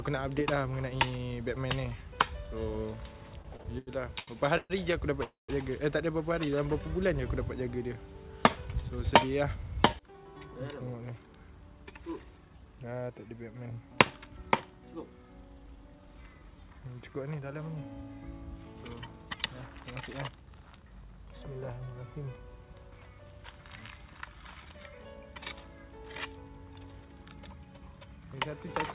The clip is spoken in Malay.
Aku nak update lah mengenai Batman ni So Yelah Berapa hari je aku dapat jaga Eh takde berapa hari Dalam berapa bulan je aku dapat jaga dia So sedih lah eh, Tengok ni Dah takde Batman Cukup. Hmm, cukup ni dalam ni. So, dah ya, masuk ya. Bismillahirrahmanirrahim. Ini satu cacing